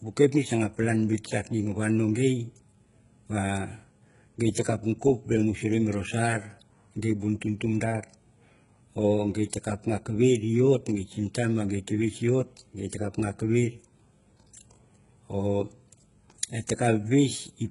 ba papnitch ar dalan gi vano gi ta kap no vamusuri rosare ge bu tumtumrar git tem no vis lot with tanga kawir lot sim or et ta vis e